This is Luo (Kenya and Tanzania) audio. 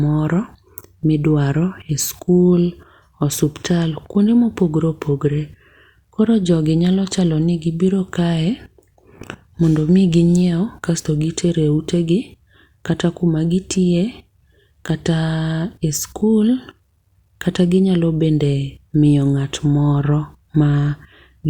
kamoro midwaro, e skul, osiptal kwonde mopogore opogore. Koro jogi nyalo chalo ni gibiro kae mondo mi ginyiew kasto gitere utegi, kata kuma gitiye, kata e skul kata, ginyalo bende miyo ng'at moro ma